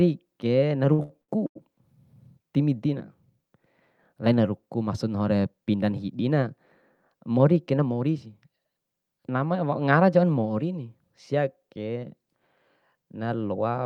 morike naruku timidina, laina ruku maksud nahu pindana hidina, morike namorisi namana ngaraja namorini, siake naloa